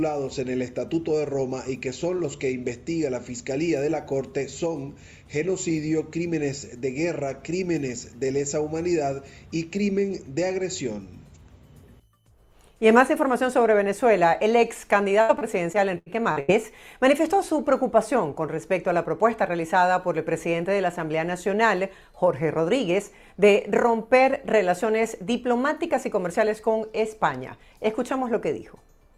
en el Estatuto de Roma y que son los que investiga la Fiscalía de la Corte son genocidio, crímenes de guerra, crímenes de lesa humanidad y crimen de agresión. Y en más información sobre Venezuela, el ex candidato presidencial Enrique Márquez manifestó su preocupación con respecto a la propuesta realizada por el presidente de la Asamblea Nacional, Jorge Rodríguez, de romper relaciones diplomáticas y comerciales con España. Escuchamos lo que dijo.